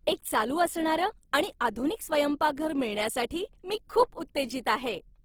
एक चालू असणारं आणि आधुनिक स्वयंपाकघर मिळण्यासाठी मी खूप उत्तेजित आहे.